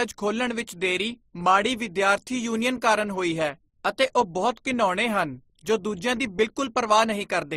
ਖੋਲ੍ਹਣ ਵਿੱਚ ਦੇਰੀ ਮਾੜੀ ਵਿਦਿਆਰਥੀ ਯੂਨੀਅਨ ਕਾਰਨ ਹੋਈ ਹੈ ਅਤੇ ਉਹ ਬਹੁਤ ਘਿਣਾਉਣੇ ਹਨ ਜੋ ਦੂਜਿਆਂ ਦੀ ਬਿਲਕੁਲ ਪਰਵਾਹ ਨਹੀਂ ਕਰਦੇ।